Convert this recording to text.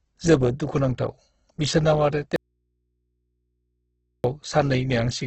जोबोद दुखुनांथाव बिसोरनाव आरो आरोबाव सान 2 नेनांसिगोन।